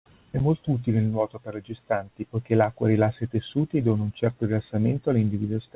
È molto utile il nuoto per gestanti, poichè l'acqua rilassa i tessuti e dona un certo rilassamente all'individuo